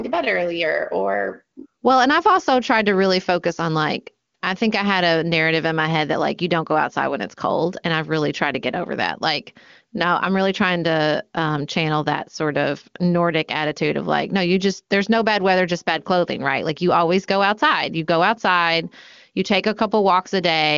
to bed earlier or. Well, and I've also tried to really focus on like, I think I had a narrative in my head that like you don't go outside when it's cold, and I've really tried to get over that. Like, no, I'm really trying to um, channel that sort of Nordic attitude of like, no, you just there's no bad weather, just bad clothing, right? Like you always go outside. You go outside. You take a couple walks a day.